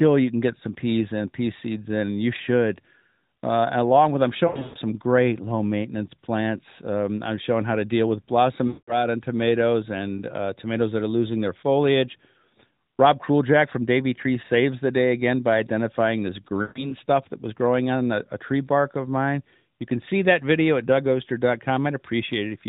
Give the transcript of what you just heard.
Still, you can get some peas and pea seeds in, you should. Uh, along with, I'm showing off some great low maintenance plants. Um, I'm showing how to deal with blossom on tomatoes and uh, tomatoes that are losing their foliage. Rob Kruljack from Davey Tree saves the day again by identifying this green stuff that was growing on a, a tree bark of mine you can see that video at DougOster.com. I'd appreciate it if you